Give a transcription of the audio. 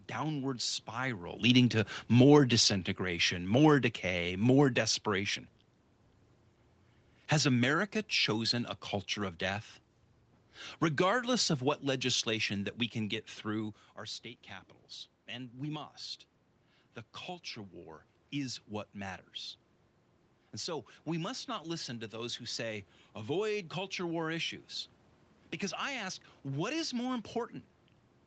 downward spiral leading to more disintegration, more decay, more desperation. Has America chosen a culture of death? Regardless of what legislation that we can get through our state capitals, and we must, the culture war is what matters. And so we must not listen to those who say, avoid culture war issues. Because I ask, what is more important?